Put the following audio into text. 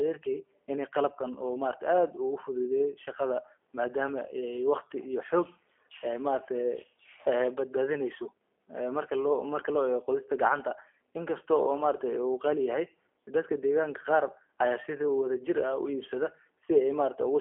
aderkey inii qalabkaan uu ma'aragtay aad oo uu fududeye shaqada madaama ee waqti iyo xog ee ma'aragte ee badbaadineyso ee marka loo eego qodistaa gacaanta inkastoo oo ma'aragte uu qaali yahay dadkaa degaanka qaar aya sii wadajiir aah uu ibsaada sii ey ma'aragte uu